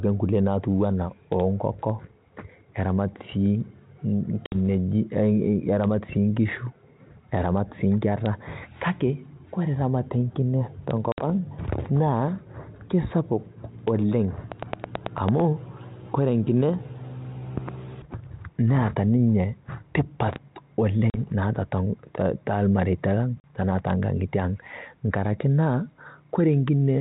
nkulee natiwa ana o nkokoo. Eramaat sii nkineeji, eramaat sii nkishuu, eramaat sii nkeera. Kaki kore ramaat e nkinee ta nkopaang' naa kesapuk oleng amu nkinee kore neeta ninyee tipaat oleng neeta ta lmarita langa tana ta nkaang'itie ng'araki naa kore nkinee